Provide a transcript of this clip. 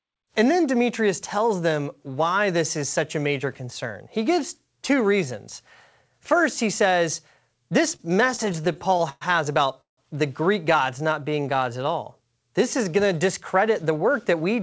And then Demetrius tells them why this is such a major concern. He gives two reasons. First, he says, this message that Paul has about the Greek gods not being gods at all, this is going to discredit the work that we